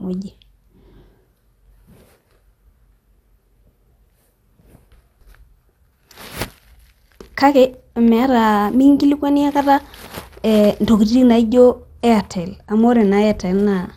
kake mikingilikuani intokitin naijo artel, amu ore naa artel naa